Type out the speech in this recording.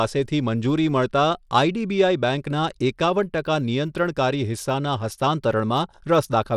પાસેથી મંજૂરી મળતાં આઇડીબીઆઈ બેંકના એકાવન ટકા નિયંત્રણકારી હિસ્સાના હસ્તાંતરણમાં રસ